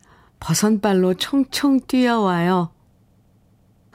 버선발로 총총 뛰어와요.